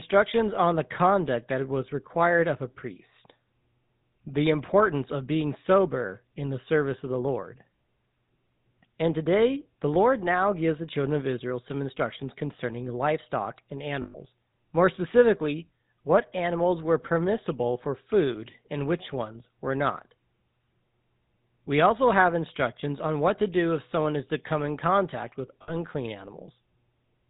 instructions on the conduct that was required of a priest, the importance of being sober in the service of the Lord. And today, the Lord now gives the children of Israel some instructions concerning livestock and animals. More specifically, what animals were permissible for food and which ones were not. We also have instructions on what to do if someone is to come in contact with unclean animals,